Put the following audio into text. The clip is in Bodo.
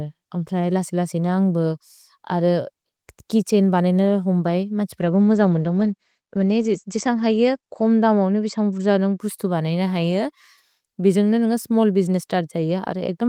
अम्त्र है, लसि-लसि न अन्ग्ब। अर्र, केय्छैन् बनेन हुम्बै। म त्से प्रए ब म जन्ग्मन्द मन्। मने, जिसन्ग् है ए, कुम् दमोनु पिसन्ग् फुर्ज दुन्ग् बुस्तु बनैन है ए, पिसन्ग्ने न्ग स्मल्ल् बुसिनेस्स् स्तर्त् जये। अर्र, एक्दम्